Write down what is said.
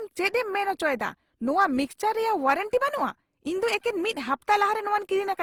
ᱪᱮᱫᱮᱢ ᱢᱮᱱ ᱚᱪᱚᱭᱮᱫᱟ ᱱᱚᱣᱟ ᱢᱤᱠᱥᱪᱟᱨ ᱨᱮᱭᱟᱜ ᱳᱣᱟᱨᱮᱱᱴᱤ ᱵᱟᱹᱱᱩᱜᱼᱟ ? ᱤᱧ ᱫᱚ ᱮᱠᱮᱱ ᱢᱤᱫ ᱦᱟᱯᱛᱟ ᱞᱟᱦᱟᱨᱮ ᱱᱚᱣᱟᱧ ᱠᱤᱨᱤᱧ